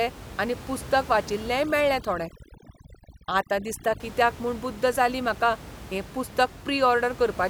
आनी पुस्तक वाचिल्लेय मेळ्ळे थोडे. आतां दिसता कित्याक म्हूण बुद्द जाली म्हाका हें पुस्तक प्री ऑर्डर करपाची!